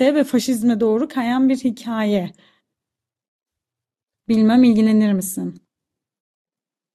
ve faşizme doğru kayan bir hikaye. Bilmem ilgilenir misin?